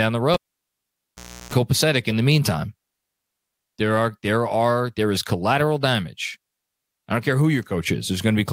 down the road copacetic in the meantime. There are, there are, there is collateral damage I don't care who your coach is. There's going to be